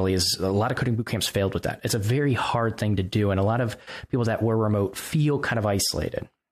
is a lot of coding boot camps failed with that. It's a very hard thing to do, and a lot of people that were remote feel kind of isolated,